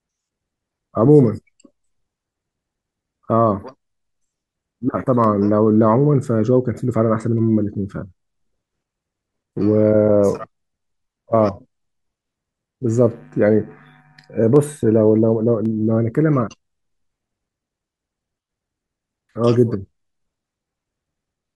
عموما اه لا طبعا لو لو عموما فجو كانسيلو فعلا احسن منهم هما الاثنين فعلا و اه بالظبط يعني آه، بص لو لو لو لو هنتكلم عن اه جدا